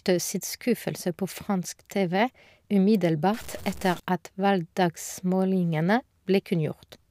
sin skuffelse på fransk TV umiddelbart etter at valgdagsmålingene ble kunngjort.